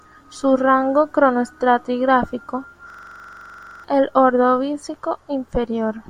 Su rango cronoestratigráfico el Ordovícico inferior.